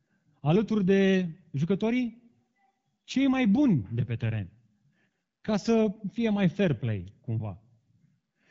alături de jucătorii cei mai buni de pe teren, ca să fie mai fair play, cumva.